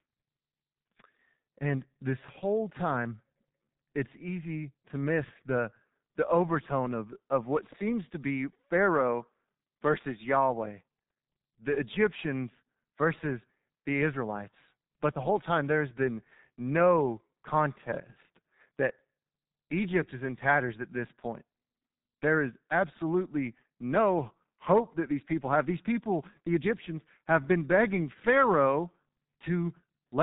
And this whole time, it's easy to miss the, the overtone of, of what seems to be Pharaoh versus Yahweh, the Egyptians versus the Israelites. But the whole time, there has been no contest that Egypt is in tatters at this point. There is absolutely no hope that these people have. These people, the Egyptians, have been begging Pharaoh to